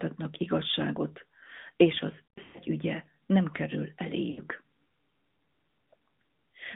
igazságot, és az özvegy ügye nem kerül eléjük.